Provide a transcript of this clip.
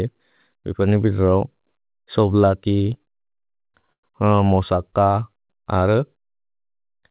ए। भिपुर्नि बिद्रौ souvlaki, moussaka, अर